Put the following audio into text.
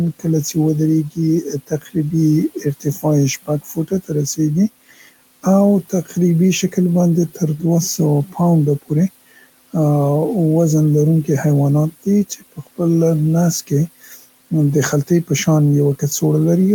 کله څې ودرېګي، تقریبي ارتفاع یې شپږ فوټو ته رسېږي او تقریبي شکل باندې تر دوه سوو پاونډو پورې وزن لرونکي حیوانات دي چې په خپل نس کې د خلتې په شان یوه کڅوړه لري